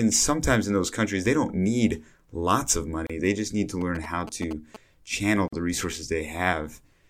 in sometimes in those countries they don't need lots of money they just need to learn how to channel the resources they have